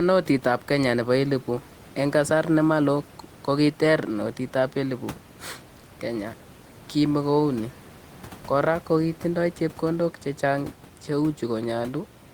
notit ab kenya nebo elibut en kasar ne moloo ko kiter notii ab elibut kenya kimo kouni koraa ko kitindo chepkondok che chang cheuchu konyolu